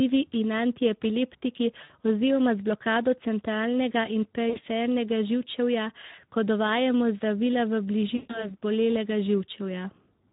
in antiepileptiki oziroma z blokado centralnega in perifernega živčevja, ko dovajamo zdravila v bližino razbolelega živčevja.